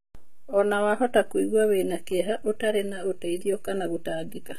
Ona wahota kũigua wĩna kieha, ũtarĩ na ũteithio kana gũtangĩka.